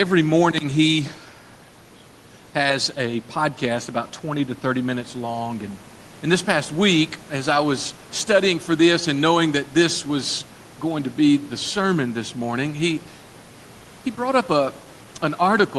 every morning he has a podcast about 20 to 30 minutes long. And, in this past week, as I was studying for this and knowing that this was going to be the sermon this morning, he, he brought up a, an article